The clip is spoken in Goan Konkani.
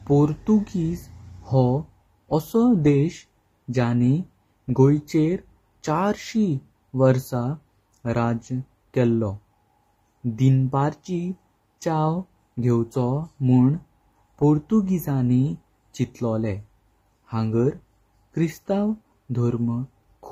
पुर्तुगीज हो आसो देश जानी गयोंचर चार्शी वर्षा राज्य खेलो। दिनपार्ची चाव घेवचो मुन पुर्तुगीजनी चितलोलेम्न हांगर ख्रिस्ताव धर्म